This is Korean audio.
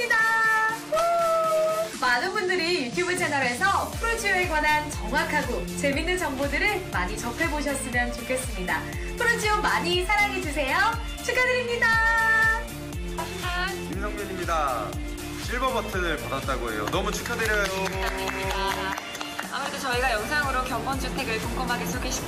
우! 많은 분들이 유튜브 채널에서 프로지오에 관한 정확하고 재밌는 정보들을 많이 접해보셨으면 좋겠습니다. 프로지오 많이 사랑해주세요. 축하드립니다. 감사합성균입니다 실버 버튼을 받았다고 해요. 너무 축하드려요. 감사합니다. 아무래도 저희가 영상으로 경본주택을 꼼꼼하게 소개시켜